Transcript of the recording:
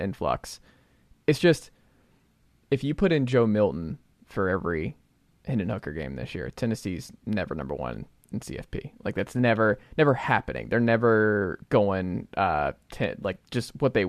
influx. It's just if you put in Joe Milton for every Hendon Hooker game this year, Tennessee's never number one in CFP. Like that's never never happening. They're never going uh ten, like just what they